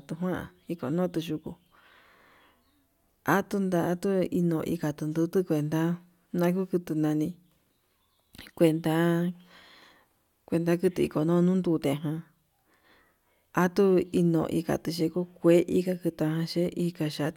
njuan ikonutu yukuu, atunatu inka ndita tundutu kuenta nakuu kutu nani kuenta kuenta ndikonono tute ján atuu ikatu chinku kue'i, ika kuteyachi ikaya